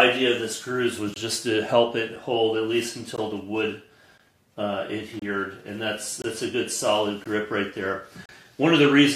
idea of the screws was just to help it hold at least until the wood uh, adhered, and that's that's a good solid grip right there one of the reasons